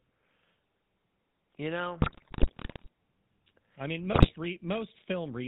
you know, I mean, most re- most film